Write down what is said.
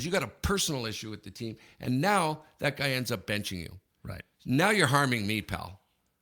you got a personal issue with the team, and now that guy ends up benching you. Now you're harming me, pal.